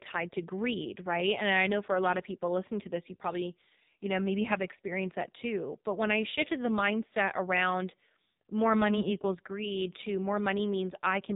tied to greed, right? And I know for a lot of people listening to this, you probably you know, maybe have experienced that too. But when I shifted the mindset around more money mm-hmm. equals greed to more money means I can